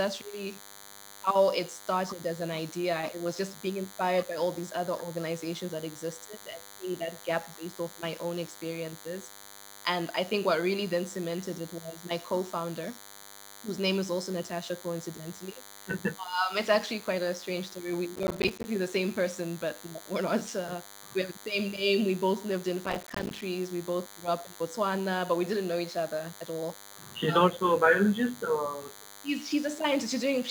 that's really how it started as an idea. It was just being inspired by all these other organizations that existed and seeing that gap based off my own experiences. And I think what really then cemented it was my co founder, whose name is also Natasha, coincidentally. Um, it's actually quite a strange story. We were basically the same person, but we're not. Uh, we have the same name. We both lived in five countries. We both grew up in Botswana, but we didn't know each other at all. She's um, also a biologist. Or... She's, she's a scientist. She's doing